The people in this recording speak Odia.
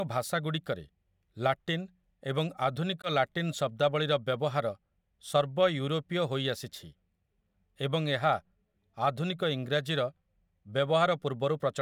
ଭାଷାଗୁଡ଼ିକରେ, ଲାଟିନ୍ ଏବଂ ଆଧୁନିକ ଲାଟିନ୍ ଶବ୍ଦାବଳୀର ବ୍ୟବହାର ସର୍ବୟୁରୋପୀୟ ହୋଇଆସିଛି ଏବଂ ଏହା ଆଧୁନିକ ଇଂରାଜୀର ବ୍ୟବହାର ପୂର୍ବରୁ